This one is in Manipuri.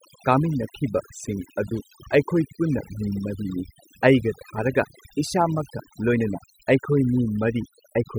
ꯀꯥꯃꯤꯟꯅꯈꯤꯕꯁꯤꯡ ꯑꯗꯨ ꯑꯩꯈꯣꯏ ꯄꯨꯟꯅ ꯃꯤ ꯃꯔꯤꯅꯤ ꯑꯩꯒ ꯊꯥꯔꯒ ꯏꯁꯥꯃꯛꯀ ꯂꯣꯏꯅꯅ ꯑꯩꯈꯣꯏ ꯃꯤ ꯃꯔꯤ ꯑꯩꯈꯣꯏ